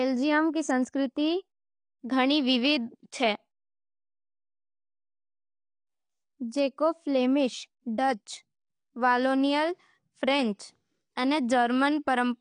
बेल्जियम रो संस्कृति घणी विविध होवे, जिको फ्लेमिश डच, वालोनियन फ्रेंच अने जर्मन